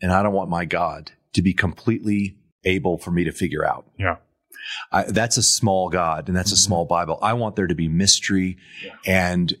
and I don't want my God to be completely able for me to figure out. Yeah. I, that's a small God and that's mm-hmm. a small Bible. I want there to be mystery. Yeah. And